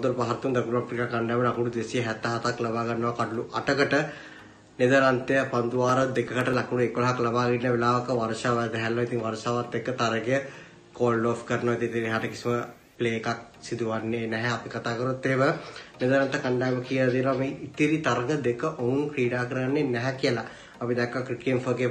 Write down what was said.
පන්දුවල පහර තුන දකුණු අප්‍රිකා කණ්ඩායම ලකුණු 277ක් ලබා ගන්නවා කඩලු 8කට. නෙදර්ලන්තය පන්දු වාර දෙකකට ලකුණු 11ක් ලබා ගන්න වෙලාවක වර්ෂාව ඇදහැල්ලා. ඉතින් වර්ෂාවත් එක්ක තරඟය කෝල්ඩ් ඔෆ් කරනවා. ඉතින් එහාට කිසිම ප්ලේ එකක් සිදුවන්නේ නැහැ අපි කතා කරොත් ඒව නිරන්තර කණ්ඩායම කියලා දෙනවා මේ ඉතිරි තරග දෙක ඔවුන් ක්‍රීඩා කරන්නේ නැහැ කියලා. අපි දැක්ක ක්‍රිකට් ෆර්ගේ